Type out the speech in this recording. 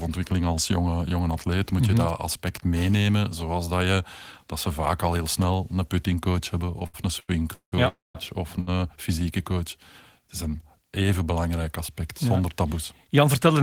ontwikkeling als jonge, jonge atleet, moet je mhm. dat aspect meenemen. Zoals dat, je, dat ze vaak al heel snel een coach hebben of een swingcoach ja. of een fysieke coach. Het is een even belangrijk aspect, zonder taboes. Jan vertelde